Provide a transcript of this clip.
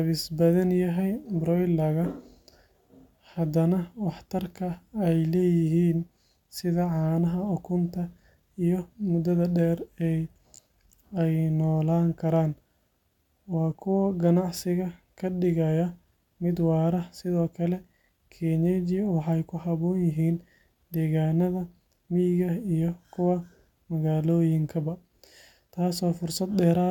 gaabis badan yahay broiler-ka, haddana waxtarka ay leeyihiin, sida caanaha, ukunta, iyo muddada dheer ee ay noolaan karaan, waa kuwo ganacsiga ka dhigaya mid waara. Sidoo kale, kienyeji waxay ku habboon yihiin deegaanada miyiga iyo kuwa magaalooyinka ba, taasoo fursad dheeraad